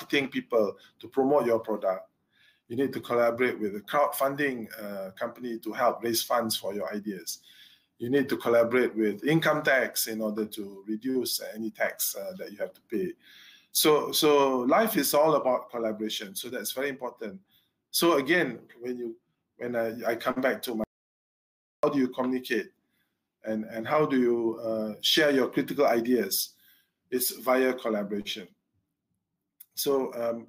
marketing people to promote your product. You need to collaborate with a crowdfunding uh, company to help raise funds for your ideas. You need to collaborate with income tax in order to reduce any tax uh, that you have to pay. So, so life is all about collaboration. So that's very important. So again, when you when I, I come back to my how do you communicate? and, and how do you uh, share your critical ideas? It's via collaboration. So, um,